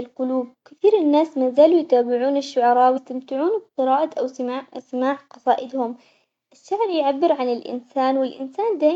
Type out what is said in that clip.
القلوب كثير الناس مازالوا يتابعون الشعراء ويستمتعون بقراءة أو سماع سماع قصائدهم ، الشعر يعبر عن الإنسان والإنسان